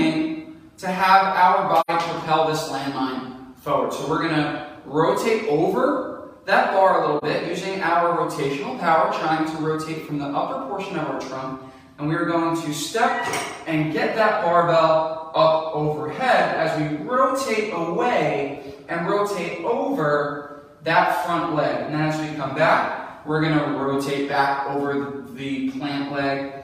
timing to have our body propel this landmine forward. So we're going to rotate over that bar a little bit using our rotational power, trying to rotate from the upper portion of our trunk. And we are going to step and get that barbell rotate away and rotate over that front leg. And then as we come back, we're gonna rotate back over the plant leg